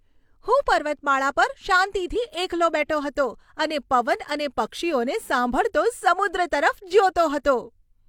હું પર્વતમાળા પર શાંતિથી એકલો બેઠો હતો અને પવન અને પક્ષીઓને સાંભળતો સમુદ્ર તરફ જોતો હતો.